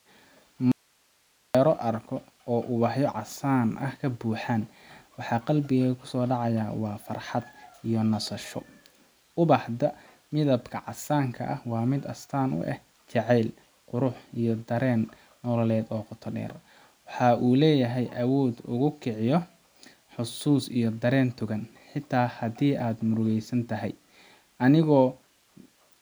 beero arkoh oo uwaxyavcasan aah kabuuxa waxa qabikeyga kusodacaya wa farxad iyo nasasho , ubaxda methibka cadanga wa mid astaan u eeh jaceel qurux iyo jaceel nololet oo qoto dheer waxa oo leeyahay awood ugukijiyoh xusus iyo dereen togan xata aad murugesanthay Anika